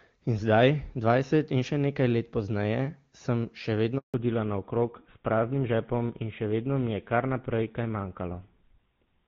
In zdaj, dvajset in še nekaj let pozneje, sem še vedno hodila naokrog s praznim žepom in še vedno mi je kar naprej kaj manjkalo.